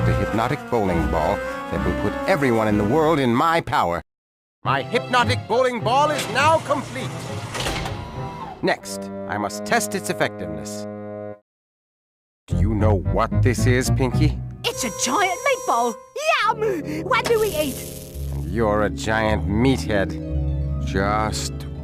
a hypnotic bowling ball that will put everyone in the world in my power. My hypnotic bowling ball is now complete. Next, I must test its effectiveness. Do you know what this is, Pinky? It's a giant meatball! Yum! What do we eat? And you're a giant meathead. Just